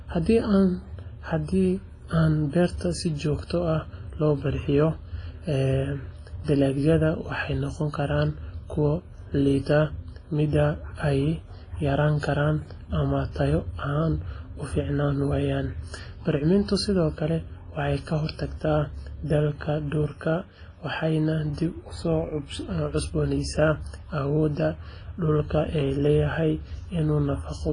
Haddii aan beerta si joogto ah loo bacrimiyo, dalagyada waxay noqon karaan kuwo liita, midhaha ayna yaraan karaan ama tayo ahaan u fiicnaan waayaan. Bacrimintu sidoo kale waxay ka hortagtaa daalka dhulka waxayna dib u cusboonaysiisaa awoodda dhulku u leeyahay inuu nafaqo